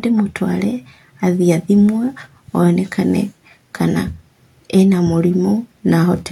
ndĩmũtware, athiĩ athimwo, onekane kana ena mũrimũ na ahote